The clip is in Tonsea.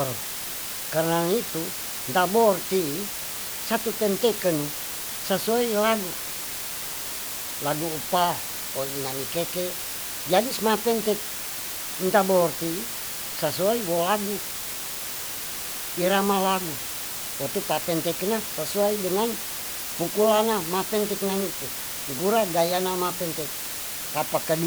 Torro kana'nitu taborti'i satu petengkenu sasuai lagu- pah oinahnikeke jadi smapentek enta bor ti'i sasuai wo lagu irama lagu otu'papen kengkenan sesuai dengan pukulana mateng ki'nani'tu gura gayana mapentek papakadua